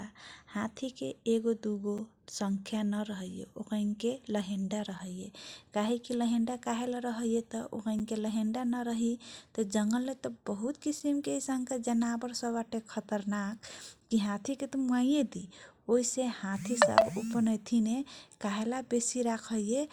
। हाति के एगो दुगो सङख्या नरहैये । ओकैनके लहेन्डा रहैये । काहेके लहेन्डा कहिला रहैये तह ओकैनके लहेन्डा नरही तह जङ्गलमे बहुत किसिमके जनावर सब बाते खतरनाक कि हातिके तह मुवाइमेदी ओहिसे हाथिसब ओपन हथिमे काहेला बेसी राखैये